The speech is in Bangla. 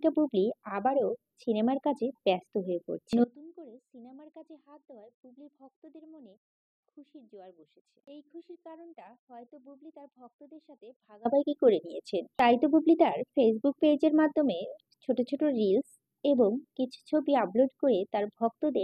বুবলি আবারও সিনেমার কাজে ব্যস্ত হয়ে পড়ছে ভাগাভাগি করে নিয়েছেন তাই তো বুবলি তার ফেসবুক পেজের মাধ্যমে ছোট ছোট রিলস এবং কিছু ছবি আপলোড করে তার ভক্তদের